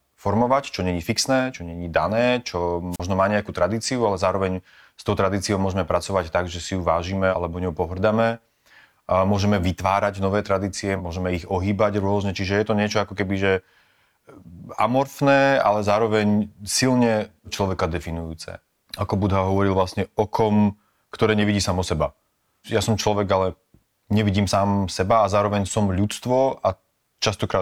formovať, čo není fixné, čo není dané, čo možno má nejakú tradíciu, ale zároveň s tou tradíciou môžeme pracovať tak, že si ju vážime alebo ňou pohrdame. A môžeme vytvárať nové tradície, môžeme ich ohýbať rôzne, čiže je to niečo ako keby, že amorfné, ale zároveň silne človeka definujúce. Ako Budha hovoril vlastne okom, ktoré nevidí samo seba. Ja som človek, ale nevidím sám seba a zároveň som ľudstvo a častokrát